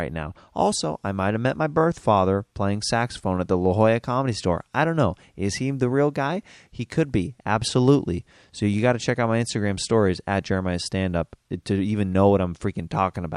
right now. Also, I might have met my birth father playing saxophone at the La Jolla Comedy Store. I don't know. Is he the real guy? He could be, absolutely. So you gotta check out my Instagram stories at Jeremiah Stand Up to even know what I'm freaking talking